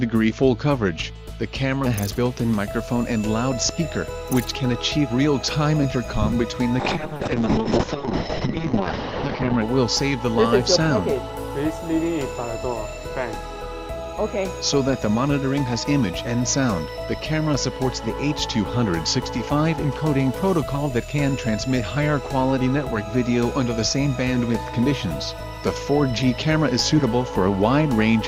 degree full coverage. The camera has built-in microphone and loudspeaker, which can achieve real-time intercom between the camera and the mobile phone. Meanwhile, the camera will save the live sound. Okay. So that the monitoring has image and sound, the camera supports the H265 encoding protocol that can transmit higher quality network video under the same bandwidth conditions. The 4G camera is suitable for a wide range